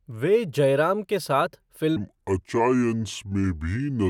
वे जयराम के साथ फ़िल्म अचायंस में भी